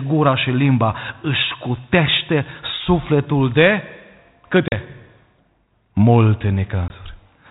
gura și limba, își cutește sufletul de câte? Multe necazuri.